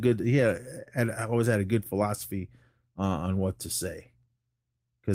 good he had, had always had a good philosophy uh, on what to say because